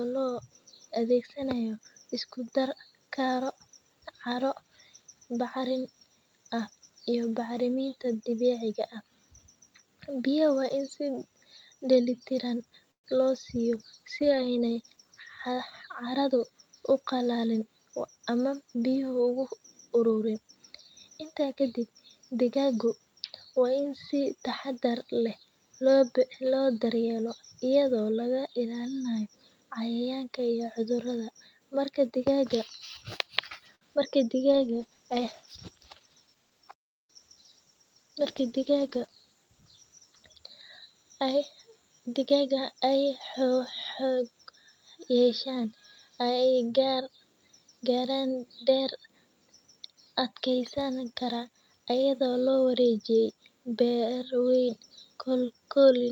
loo adeegsanayo isku dar carro bacrin ah iyo bacriminta dabiciga ah ,biya waa in sii dheli tiran loo siiyo si ayna caradu u qallalin ama biyuhu ugu hurubin . Intaa kadib digaagu waa in si taxaddar leh loo daryeelo iyadoo laga ilaalinayo cayayanka iyo cudurrada . Marka digaaga ay xoog yeshaan ay garaan deer adkeysan kara ,ayadoo loo wareegay beer weyn ,korrin